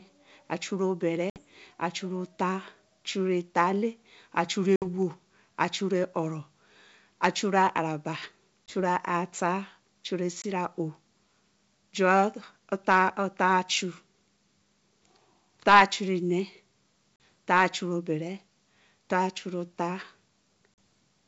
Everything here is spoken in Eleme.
chure bere chur re taa chur re táá là achu re awóó achu re ó roó achu re á rabá achure sira ó jua ó taá chu táá chure nne táá chure ó bere táá chure ó táá